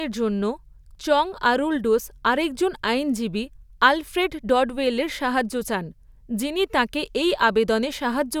জন্য চং আরুলডোস আরেকজন আইনজীবী আলফ্রেড ডডওয়েলের সাহায্য চান, যিনি তাঁকে এই আবেদনে সাহায্য